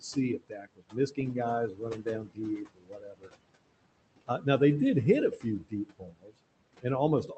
see if Dak was missing guys, running down deep or whatever. Uh, now, they did hit a few deep balls, and almost